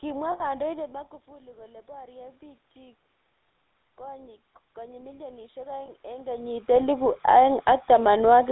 Kimwa kandoinet Magufuli kole borye bik chik konyi milionishek aeng eng kenyit elibu aeng ak tamnawakik